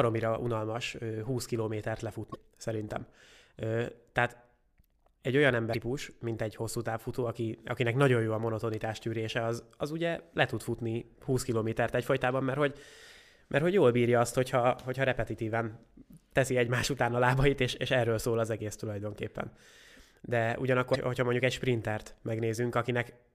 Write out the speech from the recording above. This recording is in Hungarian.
baromira unalmas 20 kilométert lefutni szerintem. Ö, tehát egy olyan embertípus, mint egy hosszú távfutó, aki, akinek nagyon jó a monotonitás tűrése, az, az ugye le tud futni 20 kilométert egyfajtában, mert hogy, mert hogy jól bírja azt, hogyha, hogyha repetitíven teszi egymás után a lábait, és, és erről szól az egész tulajdonképpen. De ugyanakkor, hogyha mondjuk egy sprintert megnézünk, akinek